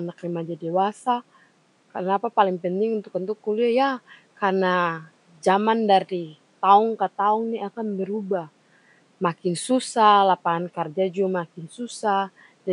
anak remaja dewasa kanapa paleng penting untuk katong kulia yah karna jaman dari taong ka taong nih akang beruba, makin susa lapangan karja jua makin susa